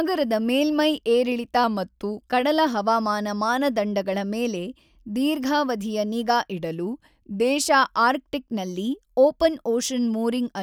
ಸಾಗರದ ಮೇಲ್ಮೈ ಏರಿಳಿತ ಮತ್ತು ಕಡಲ ಹವಾಮಾನ ಮಾನದಂಡಗಳ ಮೇಲೆ ದೀರ್ಘಾವಧಿಯ ನಿಗಾ ಇಡಲು ದೇಶ ಆರ್ಕ್ಟಿಕ್ ನಲ್ಲಿ ಓಪನ್ ಒಷನ್ ಮೂರಿಂಗ್